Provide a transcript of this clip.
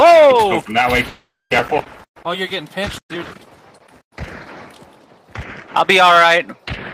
Whoa! Go from that way, careful. Oh, you're getting pinched, dude. I'll be alright.